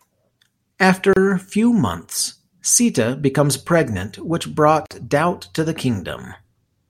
After few months, Sita becomes pregnant which brought doubt to the Kingdom.